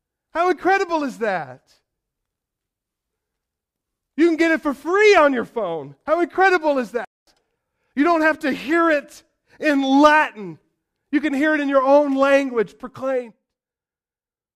How incredible is that? You can get it for free on your phone. How incredible is that? You don't have to hear it in Latin. You can hear it in your own language proclaimed.